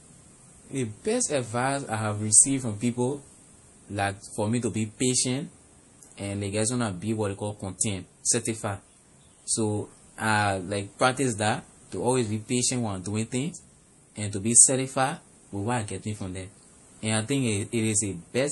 The best advice I have received from people la for me to be patient and ley get some kind of big word ley call content satisfy so I like pratice that to always be patient when I'm doing things and to be satisfy with what I getting from there and I think it is the best